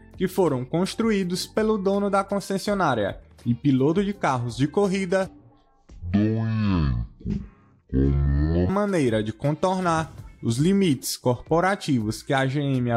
que foram construídos pelo dono da concessionária e piloto de carros de corrida, Don Yenko, como uma maneira de contornar os limites corporativos que a GM